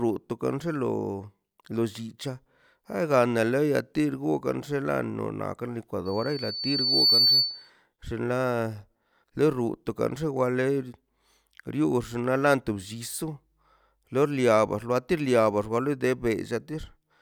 luto ka xelo lo llicha ga ganga loi a ti rgugan xelan no nakan licuadore latir gugan xe xinla le rut ka xiw wa ler xiw xanlant to blliso lor liaba bat wa tirliaba xlet de bellaters